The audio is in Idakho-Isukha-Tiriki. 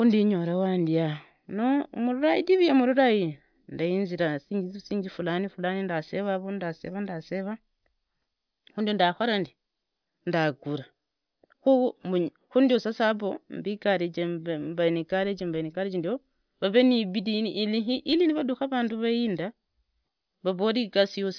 khandinyola wandi yaha noo mloloidiri. Yamurora iyi ndainziranga zisirinyi fulani ndasera avandu ndasera ndasera. Khu ndio ndangura khu sasa apo mbe na courage yakhuvola vavee na courage ili vaduka vandu vahindira, vavoree igasi yosi